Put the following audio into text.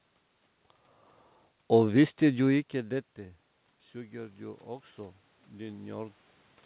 Og visste du ikke dette , suger du også , din nørd!